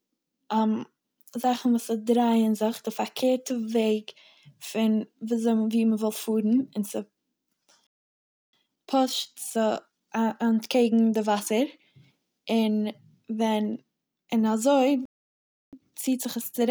זאכן וואס ס'דרייען זיך די פארקערטע וועג פון ווי אזוי ווי מ'וויל פארן, און ס'פאשט ס'- א- אנטקעגן די וואסער און ווען און אזוי ציט זיך עס צוריק